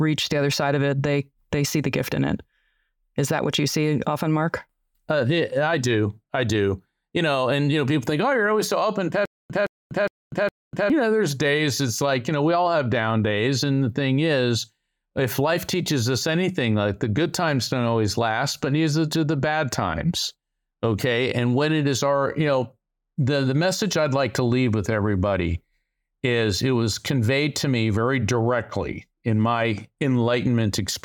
reach the other side of it, they they see the gift in it. Is that what you see often, Mark? Uh, yeah, I do. I do. You know, and you know, people think, oh, you're always so up and peppy. You know, there's days. It's like you know, we all have down days, and the thing is, if life teaches us anything, like the good times don't always last, but neither do the bad times. Okay. And when it is our, you know, the, the message I'd like to leave with everybody is it was conveyed to me very directly in my enlightenment